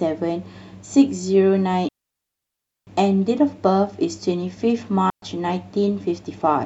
seven six zero nine and date of birth is twenty five March nineteen fifty five